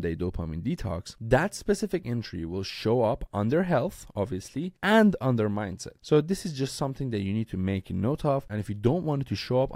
day dopamine detox, that specific entry will show up under health, obviously, and under mindset. So this is just something that you need to make a note of. And if you don't want it to show up